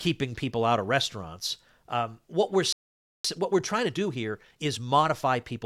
keeping people out of restaurants. Um, what we're what we're trying to do here is modify people's